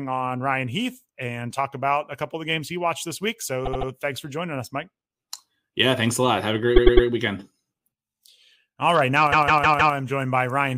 on Ryan Heath and talk about a couple of the games he watched this week. So, thanks for joining us, Mike. Yeah, thanks a lot. Have a great weekend. All right. Now I'm joined by Ryan